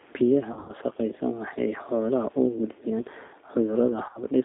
Biyaha wasakhaysan waxa ay xoolaha u gudbiyaan cudurada hab-dhiska